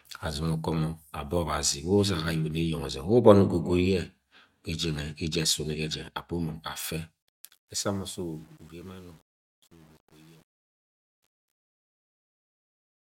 azungo ukongo abo obazi we uzaga ye uno eyeng uzeng we uboni ugogo ye ga eje nwe, eje esum ye je abo mo afe ane samo se ure ma no se ugogo ye umye uso onne uma oven ejara oven